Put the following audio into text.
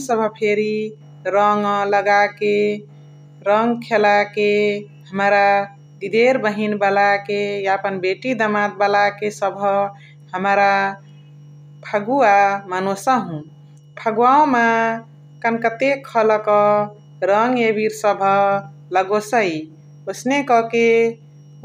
मा सबह फेरी रङ लगाके रङ खेलाके हमरा दिदेरी बहिन बलाके, यापन बेटी दमाद बलाके सबह हमरा फगुवा मनोसहु । फगुवावमा कन्कतेक खलक रङ एबिर सबह लगोसइ । ओसने कके उ